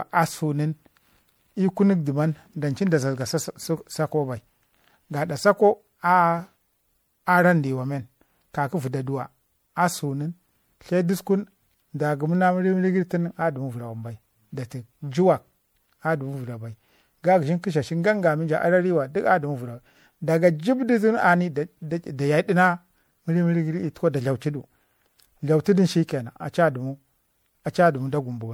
a susu nin ikun dəman danci da zazazga sa sakau bai gaɗa sakau a raan ndawa men ka ki vadaduwa a susu nin tle duskun da ci ndagumu na mirimiri gəri tunu a dəmu vəra wam bai. Juwak a dəmu vəre bai gagəshin kəshashin gangamin ka ki ja arariwa adəmu vəra bai. Daga jəbdu tun a ni da yaadi na mirimiri təkau da dlauci du dlautudun shikke nana, a ci a dəmu a ci a dəmu vəra